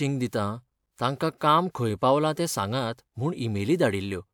दिता तांकां काम खंय पावलां तें सांगात म्हूण इमेली धाडिल्ल्यो,